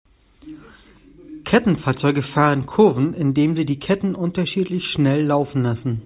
Kettenfahrzeuge fahren Kurven, indem sie die Ketten unterschiedlich schnell laufen lassen.